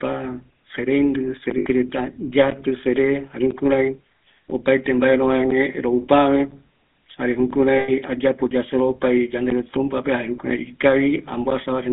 sereindɨ, serɨkeɨ reta yatɨ sere, jukurai opaete mbae rovae gue rou pave, jare jukurai ayapo yasoropai yanderu tumpape, jukurai ikavi amboasa opa arasa